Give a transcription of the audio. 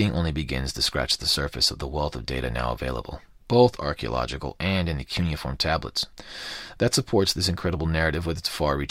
only begins to scratch the surface of the wealth of data now available, both archaeological and in the cuneiform tablets, that supports this incredible narrative with its far reaching